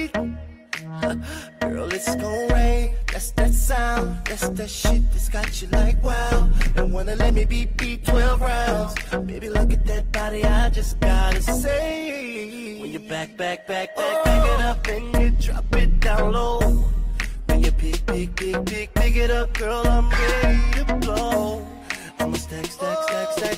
Girl, it's gon' rain, that's that sound That's that shit that's got you like wow And wanna let me be beat 12 rounds Baby, look at that body, I just gotta say When you back, back, back, back, oh. back it up And you drop it down low When you pick, pick, pick, pick, pick it up Girl, I'm ready to blow I'ma stack, stack, stack, stack,